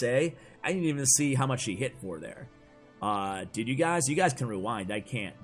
say I didn't even see how much she hit for there. Uh, did you guys? You guys can rewind. I can't.